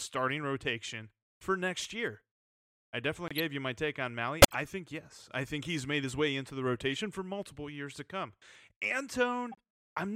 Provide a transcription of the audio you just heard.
starting rotation for next year? I definitely gave you my take on Mahle. I think yes. I think he's made his way into the rotation for multiple years to come. Antone, I'm